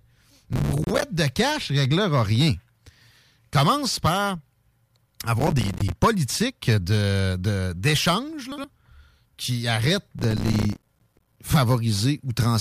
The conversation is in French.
Une brouette de cash réglera rien. Commence par avoir des, politiques d'échange de, qui arrêtent de les favoriser